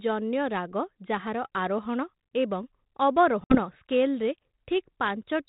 ଜନ୍ୟ ରାଗ ଯାହାର ଆରୋହଣ ଏବଂ ଅବରୋହଣ ସ୍କେଲ୍‌ରେ ଠିକ୍ ପାଞ୍ଚଟି